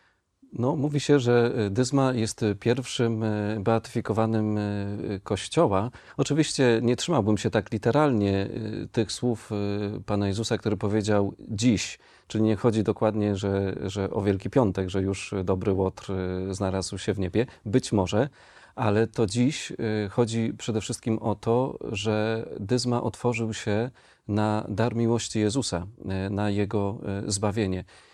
No, mówi się, że e, Dyzma jest e, pierwszym e, beatyfikowanym kościoła. Oczywiście nie trzymałbym się tak literalnie tych słów Pana Jezusa, który powiedział dziś, czyli nie chodzi dokładnie, że, że o Wielki Piątek, że już dobry Łotr znalazł się w niebie. Być może, ale to dziś chodzi przede wszystkim o to, że Dyzma otworzył się na dar miłości Jezusa, na jego zbawienie.